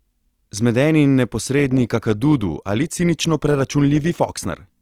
Zmedeni in neposredni Kakadudu ali cinično preračunljivi Foksner?